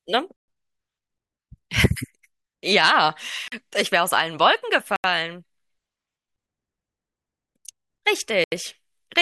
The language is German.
ne? Ja, ich wäre aus allen Wolken gefallen. Richtig,